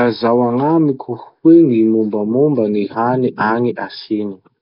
Lazao agnamiko hoe gny mombamomba gny hany agny a Chine?